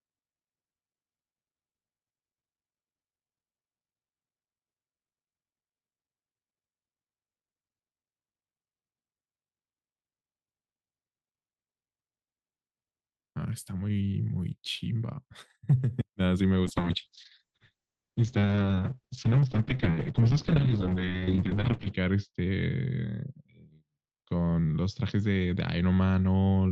Ah, está muy, muy chimba. Nada, sí me gusta mucho. Está, suena bastante ca- como esos canales donde intentan replicar este con los trajes de, de Iron Man o